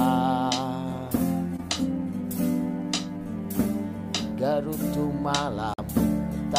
Gerutu malam Putaran